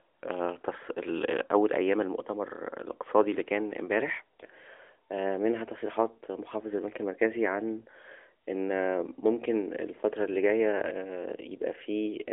آه، تص... أول أيام المؤتمر الاقتصادي اللي كان امبارح آه، منها تصريحات محافظ البنك المركزي عن إن ممكن الفترة اللي جاية آه، يبقى في